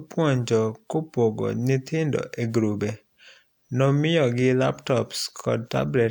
nopuonjo ko pogo nyithindo egirube. Nomiyogi laptops kod tablets